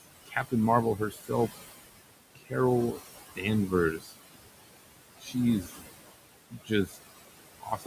Captain Marvel herself, Carol Danvers she's just awesome,